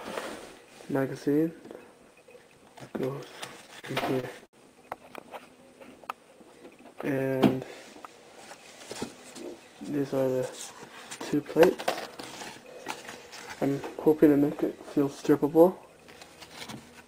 Magazine goes in here. And these are the two plates. I'm hoping to make it field strippable.